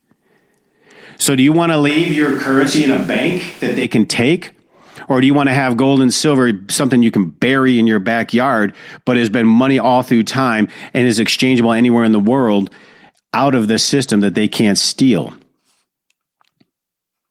So, do you want to leave your currency in a bank that they can take? Or do you want to have gold and silver, something you can bury in your backyard, but has been money all through time and is exchangeable anywhere in the world out of the system that they can't steal?